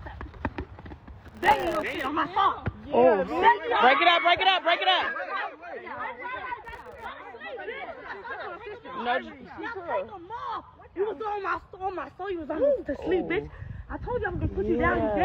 That you know on my phone. Yeah. Oh, break it up, break it up, break it up. No, You was on my on my soul. You was on to sleep, bitch. I told you I'm gonna put you yeah. down